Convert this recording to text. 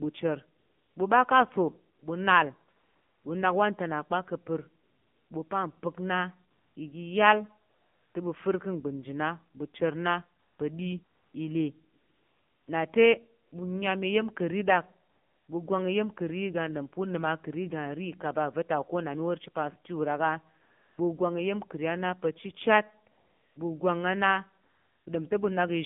ɓu cher wuba ka so, ɓu nal ɓu nak wanta na kpa ká̱ pər ɓu pan pək na igi yal tewu fər ka̱ mbət ga na ɓu cher na pa̱ ɗi ile na te ɓu nyam iya̱m ka̱ ri rak ɓu gwang iya̱m kari gang dampe u nəm a ka ri gang ri ikaba va̱ta ko na mi wor chit pa ‘stew’ rak a wu kwam iyem kiri nak pacitcat wu gang ana don te wu nake